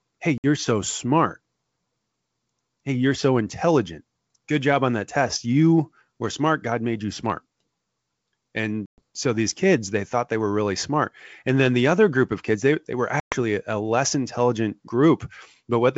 "Hey, you're so smart. Hey, you're so intelligent. Good job on that test. You were smart. God made you smart." And so these kids, they thought they were really smart. And then the other group of kids, they, they were actually a less intelligent group. But what